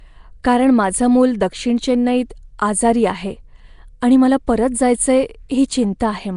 कारण माझं मूल दक्षिण चेन्नईत आजारी आहे आणि मला परत जायचंय ही चिंता आहे